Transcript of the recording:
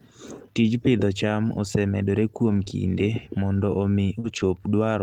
Tij pidho cham osemedore kuom kinde mondo omi ochop dwaro